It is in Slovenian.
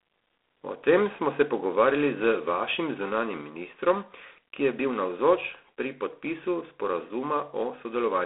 O tem smo se pogovarjali z vašim zunanjim ministrom, ki je bil navzoč pri podpisu sporazuma o sodelovanju.